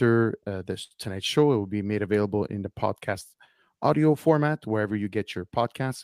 after uh, this tonight's show, it will be made available in the podcast audio format wherever you get your podcasts